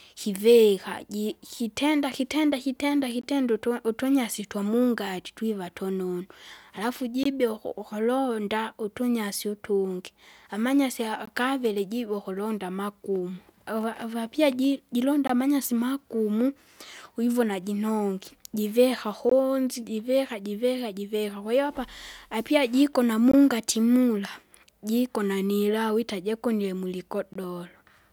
Kivika ji- kitenda kitenda kitenda kitenda utu- utunyasi twamungaji twiva tununu. Alafu jibea uku- ukulonda utunyasi utungi, amanyasi ahha akaviri jibo ukulonda amagumu, ava- avapia ji- jilonda amanyasi magumu, wivona jinongi, jiveha kuunzi jivika jivika jivika kwahiyo apa, apia jikona mungatimula, jigona nilawita jigonile muligodoro.